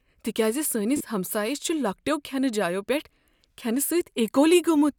تکیازِ سٲنس ہمسایس چھ لۄکٹیو کھینہٕ جایو پیٹھ کھینہٕ سۭتۍ ایکولی گومت۔